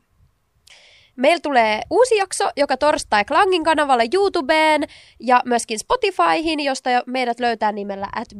Meillä tulee uusi jakso joka torstai Klangin kanavalle YouTubeen ja myöskin Spotifyhin, josta meidät löytää nimellä at